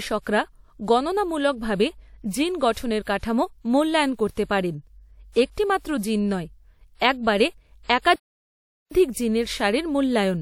গবেষকরা গণনামূলকভাবে জিন গঠনের কাঠামো মূল্যায়ন করতে পারেন, একটিমাত্র জিন নয়, একবারে একাধিক জিনের সারির মূল্যায়ন।